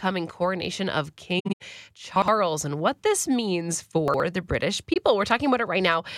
upcoming coronation of King Charles and what this means for the British people. We're talking about it right now